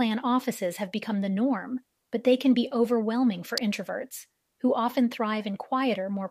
plan offices have become the norm, but they can be overwhelming for introverts, who often thrive in quieter, more